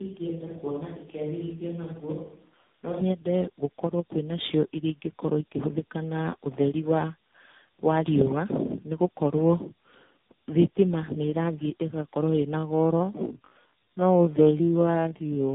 ingĩenda kuona ũkĩagĩrithio naguo, no nyende gũkorwo kwĩnacio ingĩhũthĩka na ũtheri wa riũa, nĩ gũkorwo thitima nĩ ĩrathiĩ ĩgakorwo ĩna goro, no ũtheri wa riũa